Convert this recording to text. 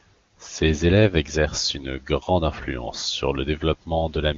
Ses élèves exercent une grande influence sur le développement de la